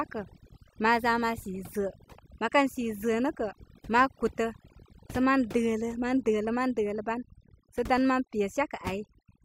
shyakə ma za ma si zə'ə'. Mə kə si zəə nə kə', ma kutə sə mə dələ, mə dələ, mən dələ ban. Sə dan mə pe shya'kə ai.